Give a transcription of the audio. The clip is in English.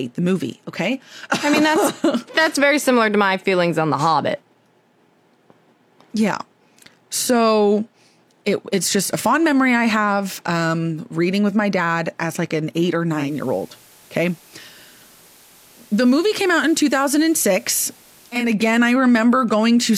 the movie, okay? I mean that's that's very similar to my feelings on The Hobbit. Yeah. So it, it's just a fond memory I have um, reading with my dad as like an eight or nine year old. Okay. The movie came out in 2006. And again, I remember going to